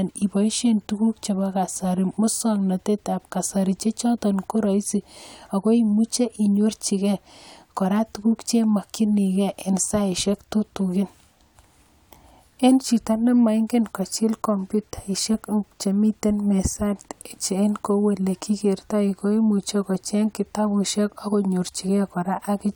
iboisie komyuta ne musoknotet ab kasari chechoton ko roisi ako imuche inyorchigei kora tuguk chemokyinigei en saisiek tutugin. En chito nemoingen kochill komyutaisiek chemiten meset en koulekikertoi koimuche kocheng kitabusiek ak konyorchige